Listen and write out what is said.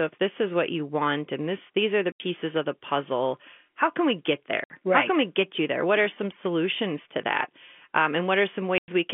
if this is what you want and this these are the pieces of the puzzle how can we get there right. how can we get you there what are some solutions to that um, and what are some ways we can